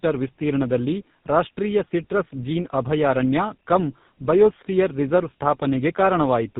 ವಿಸ್ತೀರ್ಣದಲ್ಲಿ ರಾಷ್ಟ್ರೀಯ citrus gene ಅಭಯಾರಣ್ಯ ಕಮ್ ಬಯೋಸ್ಫಿಯರ್ ರಿಸರ್ವ್ ಸ್ಥಾಪನೆಗೆ ಕಾರಣವಾಯಿತು.